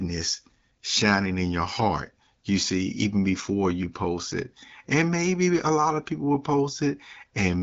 shining in your heart you see, even before you post it. And maybe a lot of people will post it and